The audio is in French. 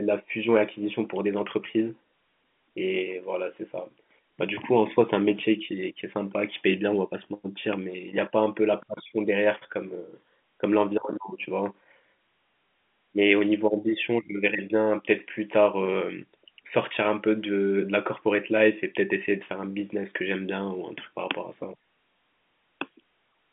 de la fusion et acquisition pour des entreprises. Et voilà, c'est ça. Bah, du coup, en soi, c'est un métier qui est, qui est sympa, qui paye bien, on va pas se mentir, mais il n'y a pas un peu la passion derrière comme, euh, comme l'environnement, tu vois. Mais au niveau ambition, je me verrais bien peut-être plus tard euh, sortir un peu de, de la corporate life et peut-être essayer de faire un business que j'aime bien ou un truc par rapport à ça.